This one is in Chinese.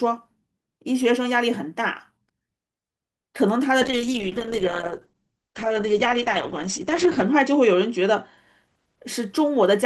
说医学生压力很大，可能他的这个抑郁跟那个他的那个压力大有关系，但是很快就会有人觉得是中国的